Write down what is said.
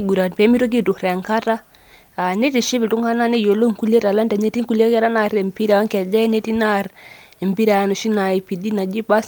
aiguran pemitoki aiturraa enkata. Ah nitiship iltung'anak neyiolou nkule talanta enye, etii nkulie kera naar empira onkejek, netii naar empira enoshi naipidi naji